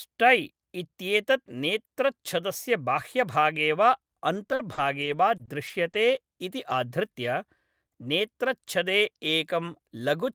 स्टै इत्येतत् नेत्रच्छदस्य बाह्यभागे वा अन्तर्भागे वा दृश्यते इति आधृत्य, नेत्रच्छदे एकं